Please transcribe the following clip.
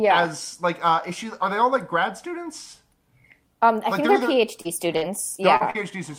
yeah. As like, uh, is she? Are they all like grad students? Um, I like, think they're, they're PhD students. They're yeah. They're all PhD students.